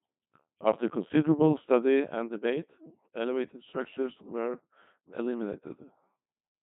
After considerable study and debate, elevated structures were eliminated.